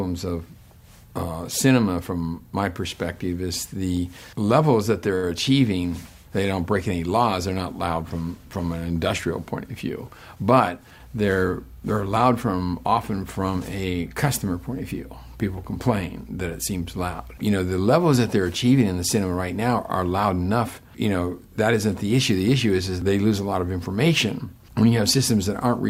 of uh, cinema, from my perspective, is the levels that they're achieving. They don't break any laws. They're not loud from, from an industrial point of view, but they're they're loud from often from a customer point of view. People complain that it seems loud. You know, the levels that they're achieving in the cinema right now are loud enough. You know, that isn't the issue. The issue is, is they lose a lot of information when you have systems that aren't